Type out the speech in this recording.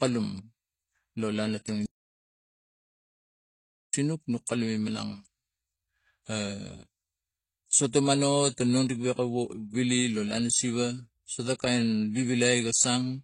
lo lana tanginton sinuk nuk kalai minang a sotol manot tanon wiak a wili lo lana siva so to kain vivi la ga sang